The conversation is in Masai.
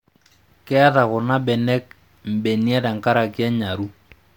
Keeta kunabenek mbenia tenkaraki enyaru